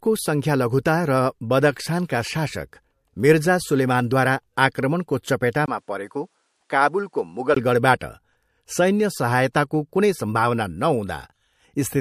सङ्ख्यालघुता र बदख्सानका शासक मिर्जा सुलेमानद्वारा आक्रमणको चपेटामा परेको काबुलको मुगल गढबाट सैन्य सहायताको कुनै सम्भावना नहुँदा